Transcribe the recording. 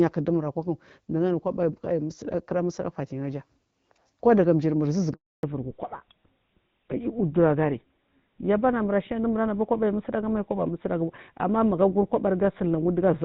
ku dumur akwaku nidugaru koba ayu musagu mai faliyaja koda ga mjirmur susufuma ivuri gu koba ga yudur agari yaban ivamur ashna dumur anabari koba aiy musagu mal amanagu auri kobari gasun lagun dugu azubu